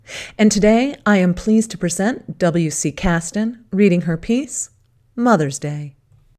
And today I am pleased to present W.C. Kasten reading her piece, Mother's Day.